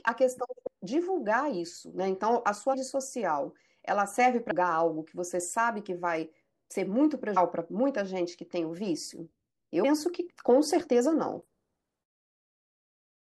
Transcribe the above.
a questão de divulgar isso, né? Então, a sua rede social, ela serve para divulgar algo que você sabe que vai ser muito prejudicial para muita gente que tem o vício? Eu penso que com certeza não.